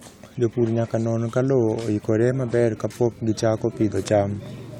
Jopur nyaka non ka lowo oikore maber kapok gichako pidho cham.